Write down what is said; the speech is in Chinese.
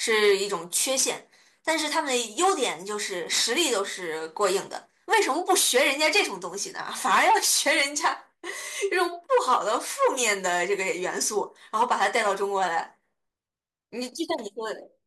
是一种缺陷。但是他们的优点就是实力都是过硬的，为什么不学人家这种东西呢？反而要学人家这种不好的负面的这个元素，然后把它带到中国来。你就像你说的，